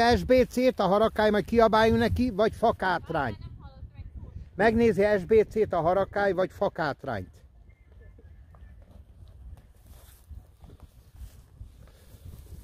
a SBC-t, a harakály majd kiabáljunk neki, vagy fakátrány. Megnézi a SBC-t, a harakály, vagy fakátrányt.